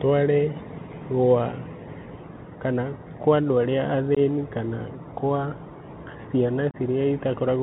atware gwa, kana kwa andũ arĩa athĩni kana kwa ciana iria citakoragwo